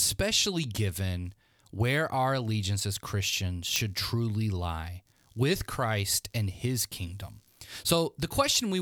especially given where our allegiance as Christians should truly lie with Christ and his kingdom. So, the question we